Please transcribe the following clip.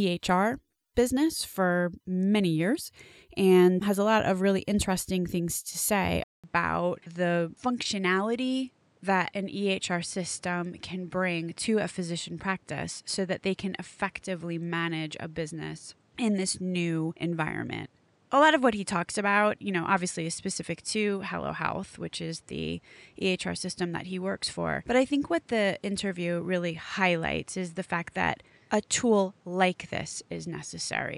EHR business for many years and has a lot of really interesting things to say about the functionality that an EHR system can bring to a physician practice so that they can effectively manage a business in this new environment. A lot of what he talks about, you know, obviously is specific to Hello Health, which is the EHR system that he works for. But I think what the interview really highlights is the fact that a tool like this is necessary.